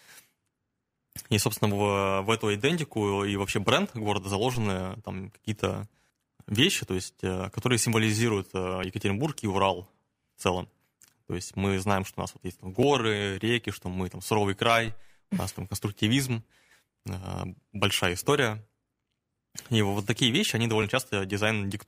И, собственно, в, в эту идентику и вообще бренд города заложены там какие-то вещи, то есть, которые символизируют Екатеринбург и Урал в целом. То есть мы знаем, что у нас вот есть там, горы, реки, что мы там суровый край, у нас там конструктивизм, э, большая история. И вот такие вещи, они довольно часто дизайн